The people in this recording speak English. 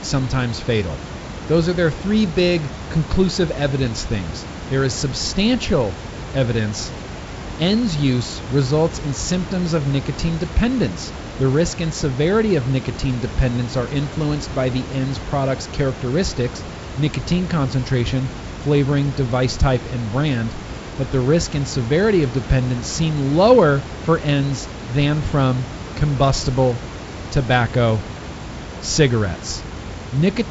sometimes fatal. Those are their three big conclusive evidence things. There is substantial evidence Ends use results in symptoms of nicotine dependence. The risk and severity of nicotine dependence are influenced by the ends product's characteristics, nicotine concentration, flavoring, device type, and brand. But the risk and severity of dependence seem lower for ends than from combustible tobacco cigarettes. Nicotine